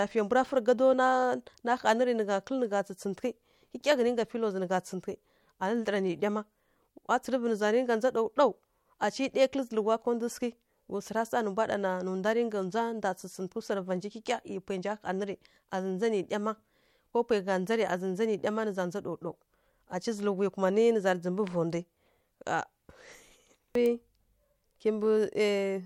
mayafiyai mbu ra fǝ rǝ gado na a hanǝ rǝ nǝ gha tsǝtsǝghǝtǝghǝ kyikya ghǝnǝ ngga pilo zǝ nǝ gha tsǝtsǝghǝtǝghǝ anǝ dlǝra nǝ ɗya ma wa tsǝrǝvǝ nǝ ghǝza rǝnka ndza daw-daw aci ɗya kǝlǝ zǝlǝghwa ka ndu sǝghǝ ghǝzǝ swara sa nǝ mbwa ɗana nǝ ndwa rǝnka tsǝtsǝghǝtǝghǝ swarǝ va nji kyikya, ˈyi pwai nja hanǝ rǝ a nji ndza nǝ ɗya ma, ko pwai gha ndza rǝ a zǝ ndza nǝ ɗya ma nǝ za ndza daw-daw, aci zǝlǝghwi kumanǝ nǝza ndzǝ mbǝ vondwi, ƙha kimbǝ